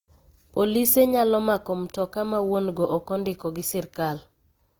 Polise nyalo mako mtoa ma wuongo ok ondiko gi sirkal.